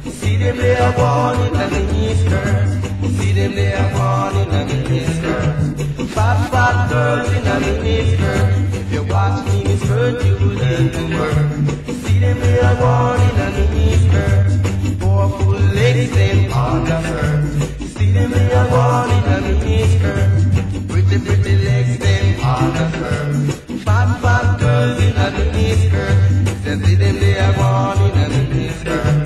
You see them they are born in a miniskirt. You see them they are born in a miniskirt. Fat, fat girls in a miniskirt. If you watch miniskirt, you learn to work. You see them they are born in a miniskirt.